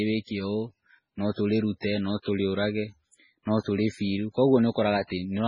wĩke ũũ no tũrĩrute, no tũrĩũrage, no tũrĩ- fill, koguo nĩ ũkoraga atĩ nĩ